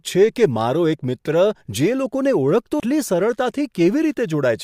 છે કે મારો એક મિત્ર જે લોકોને ઓળખતો આટલી સરળતાથી કેવી રીતે જોડાય